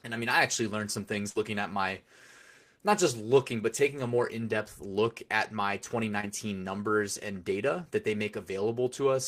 and I mean, I actually learned some things looking at my, not just looking, but taking a more in depth look at my 2019 numbers and data that they make available to us.